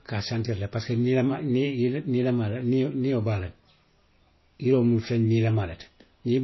ka a santiiri le parsiko niilamaa, niŋ i ye, niilamaa. loŋ, nio, nio be a la le. Yiroo mu feŋ niilamaa le ti, niŋ i